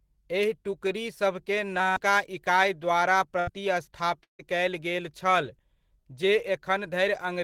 एहि टुकड़ी सभकेँ नवका इकाइ द्वारा प्रतिस्थापित कयल गेल छल, जे एखन धरि